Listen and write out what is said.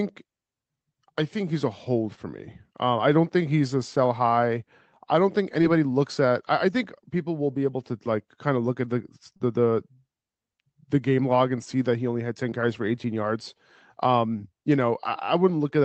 think, I think he's a hold for me. Uh, I don't think he's a sell high. I don't think anybody looks at. I, I think people will be able to like kind of look at the, the the the game log and see that he only had ten carries for eighteen yards. Um, you know, I, I, wouldn't look at